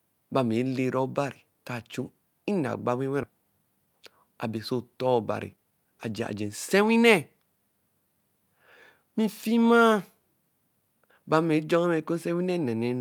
ame laero obari a chu nne agba wen abi so tor obari ajeajen. Sewine ifiema ba mi joinwe oku-sewine na anu,